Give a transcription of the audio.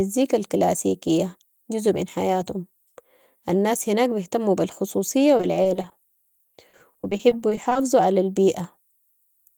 المزيكا الكلاسيكية جزو من حياتهم، الناس هناك بيهتموا بالخصوصية و العيلة و بحبوا يحافظوا على البيئة.